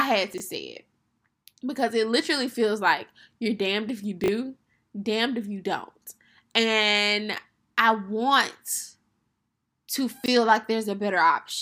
had to say it. Because it literally feels like you're damned if you do, damned if you don't. And I want to feel like there's a better option